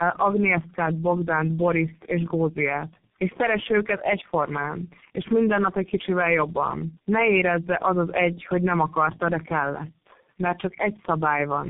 Agnieszkát, Bogdánt, Boriszt és Góziát és szeresse őket egyformán, és minden nap egy kicsivel jobban. Ne érezze az az egy, hogy nem akarta, de kellett. Mert csak egy szabály van,